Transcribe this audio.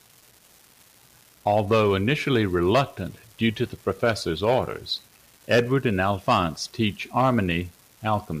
Although initially reluctant due to the Professor's orders, Edward and Alphonse teach Armony alchemy.